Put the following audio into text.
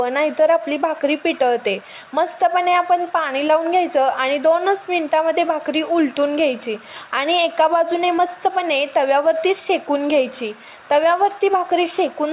नाहीतर आपली भाकरी पिटळते मस्तपणे आपण पाणी लावून घ्यायचं आणि दोनच मिनटामध्ये भाकरी उलटून घ्यायची आणि एका बाजूने मस्तपणे तव्यावरती शेकून घ्यायची तव्यावरती भाकरी शेकून